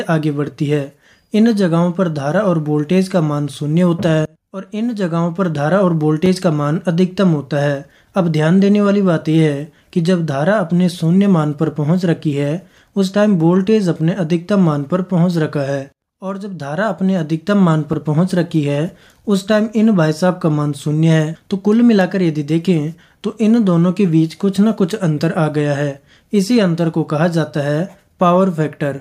आगे बढ़ती है इन जगहों पर धारा और वोल्टेज का मान शून्य होता है और इन जगहों पर धारा और वोल्टेज का मान अधिकतम होता है अब ध्यान देने वाली बात यह है कि जब धारा अपने शून्य मान पर पहुंच रखी है उस टाइम वोल्टेज अपने अधिकतम मान पर पहुंच रखा है और जब धारा अपने अधिकतम मान पर पहुंच रखी है उस टाइम इन भाई साहब का मान शून्य है तो कुल मिलाकर यदि देखें तो इन दोनों के बीच कुछ न कुछ अंतर आ गया है इसी अंतर को कहा जाता है पावर फैक्टर